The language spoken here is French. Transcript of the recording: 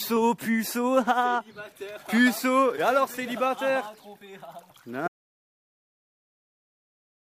puceau, puceau, Puceau, et alors ah, célibataire N'importe